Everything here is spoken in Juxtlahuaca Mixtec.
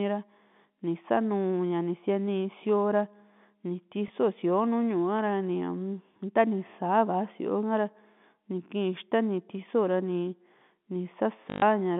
ra ni sanu ña ni siani isìora ni tiso síoo nu ñu´u kara ni ñaa tani saa va´a síoo hara ni kii ixta ni tiso ra nii sa´saña